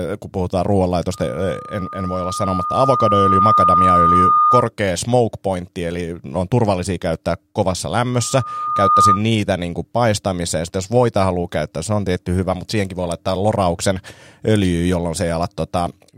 kun puhutaan ruoanlaitosta. Eh, en, en voi olla sanomatta avokadoöljy, makadamiaöljy, korkea smoke pointti, eli on turvallisia käyttää kovassa lämmössä. Käyttäisin niitä niin kuin paistamiseen. Sitten jos voita haluaa käyttää, se on tietty hyvä, mutta siihenkin voi laittaa lorauksen öljy, jolloin se ei ala tota,